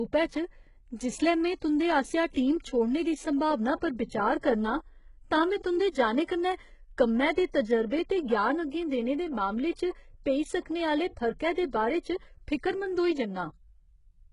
रूपै च, जिसलै में तुं'दे आसेआ टीम छोड़ने दी संभावना पर बिचार करना आं, तां में तुं'दे जाने कन्नै कम्मै दे तजरबे ते ज्ञान अग्गें देने दे मामले च पेई सकने आह्‌ले फर्कै दे बारे च फिकरमंद होई जन्नां।